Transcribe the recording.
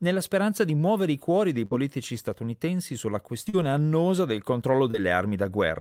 nella speranza di muovere i cuori dei politici statunitensi sulla questione annosa del controllo delle armi da guerra.